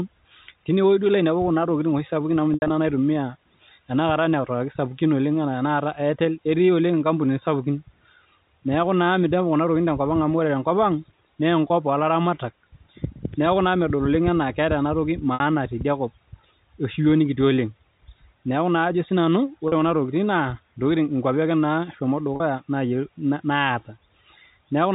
tine weji ilo ainepu kuna tokiting' oshi sapuk amuu ninje naa naitumia kuna netuwaki sapukini oleng' enaa cs[Airtel]cs etii oleng' ikampunini sapukin, neeku naa minepu kuna tokiting' tenkopang' oleng amu ore enkopang' naa enkop oolaramatak, neeku naa medol oleng' ena keeta ena toki maana teidia kop oshi yiook nikitii oleng' neeku naa ajo sinanu ikuapi ake naashomo dukuya ake naata, neeku